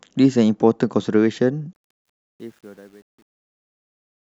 this is an important consideration if you are diabetic